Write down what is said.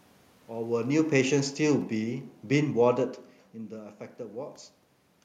or were new patients still being be warded in the affected wards